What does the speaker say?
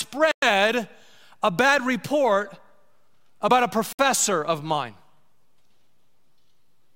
spread a bad report about a professor of mine.